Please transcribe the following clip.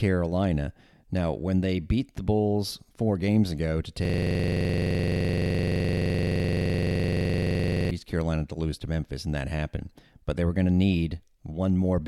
Carolina now, when they beat the Bulls four games ago to take East Carolina to lose to Memphis, and that happened. But they were going to need one more bit